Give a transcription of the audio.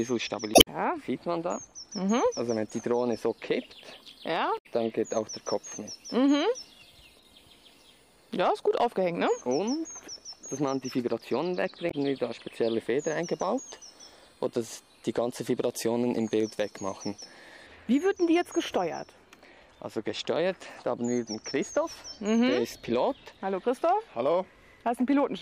bisschen stabilisiert. Ja. Sieht man da. Mhm. Also wenn die Drohne so kippt, ja. dann geht auch der Kopf mit. Mhm. Ja, ist gut aufgehängt, ne? Und, dass man die Vibrationen wegbringt, haben wir da spezielle Feder eingebaut, wo das die ganzen Vibrationen im Bild wegmachen. Wie würden die jetzt gesteuert? Also gesteuert, da haben wir den Christoph, mhm. der ist Pilot. Hallo Christoph. Hallo. Hast einen Pilotenschein?